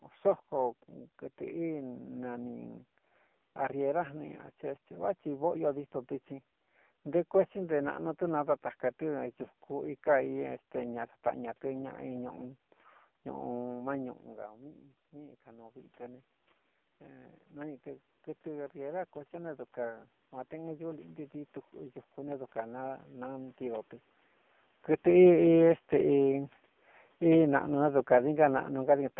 xóko kɨtɨ̄ꞌ í nani arierá ani ñacsin éste vá thi vóꞌo io díto tɨ́ tsin nté kuetsí nte naꞌnu tɨ́ nadátaka tɨ́ ñūku i ka i esteꞌ ñaꞌ ataꞌan ñā tɨ ñaꞌa ñꞌu ñuꞌu má ñūꞌu nka mꞌ míꞌi ikanuu viꞌtɨ nenaniꞌ tɨ kɨtɨ riera kuetsí a ne duka uā te ɨn ñuú liꞌnti diñuku ne dukān nanantído tɨ kɨtɨ ii i ésteꞌ í naꞌnu né dukā din ga naꞌnu ngádiꞌɨn